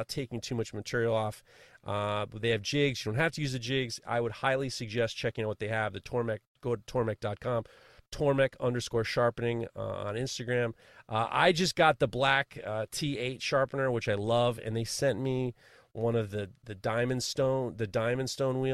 taking too much material off. Uh, they have jigs. You don't have to use the jigs. I would highly suggest checking out what they have. The Tormek. Go to tormek.com. Tormek underscore sharpening uh, on Instagram. Uh, I just got the black uh, T8 sharpener, which I love, and they sent me one of the the diamond stone the diamond stone